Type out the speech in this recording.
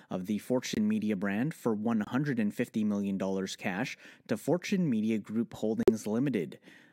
of the Fortune Media brand for $150 million cash to Fortune Media Group Holdings Limited.